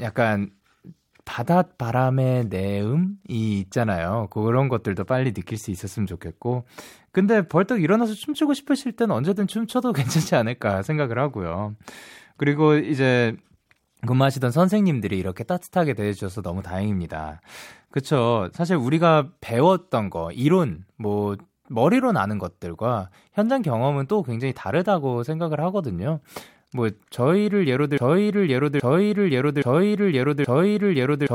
약간 바닷바람의 내음이 있잖아요. 그런 것들도 빨리 느낄 수 있었으면 좋겠고. 근데 벌떡 일어나서 춤추고 싶으실 땐 언제든 춤춰도 괜찮지 않을까 생각을 하고요. 그리고 이제 근무하시던 선생님들이 이렇게 따뜻하게 대해주셔서 너무 다행입니다. 그쵸. 사실 우리가 배웠던 거, 이론, 뭐, 머리로 나는 것들과 현장 경험은 또 굉장히 다르다고 생각을 하거든요. 뭐 저희를 예로